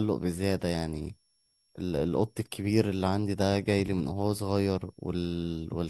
بزياده يعني ال- القط الكبير اللي عندي ده جاي لي من وهو صغير وال...